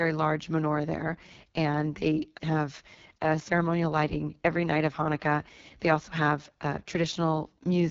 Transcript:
very large menorah there, and they have a ceremonial lighting every night of Hanukkah. They also have uh, traditional